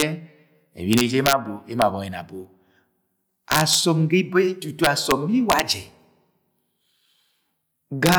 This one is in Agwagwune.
jẹ, ẹbini eje yẹ emo abo, emo abọni abo asọm ga ẹba itutu asọm yẹ iwa je ga